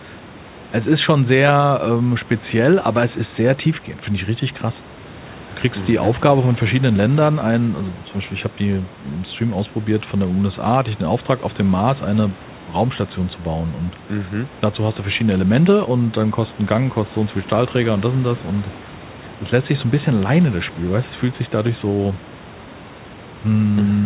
Es ist schon sehr ähm, speziell, aber es ist sehr tiefgehend, finde ich richtig krass. Du kriegst die mhm. Aufgabe von verschiedenen Ländern, ein, also zum Beispiel, ich habe die im Stream ausprobiert, von der USA hatte ich den Auftrag, auf dem Mars eine Raumstation zu bauen. Und mhm. dazu hast du verschiedene Elemente und dann kostet ein Gang, kostet so und so viel Stahlträger und das und das. Und das lässt sich so ein bisschen alleine, das Spiel, weißt du? Es fühlt sich dadurch so mh, hm,